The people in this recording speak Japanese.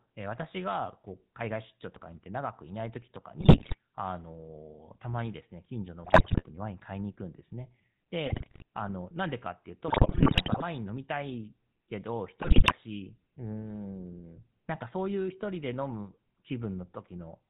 え私がこう海外出張とかに行って長くいない時とかに、あのたまにですね、近所のワインショップにワイン買いに行くんですね。で、あの、なんでかっていうと、うん、なんかワイン飲みたいけど、一人だし、うん、なんかそういう一人で飲む気分の時の、